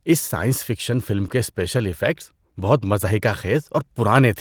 اس science fiction film کے special effects بہت مضحکہ خیز اور پرانے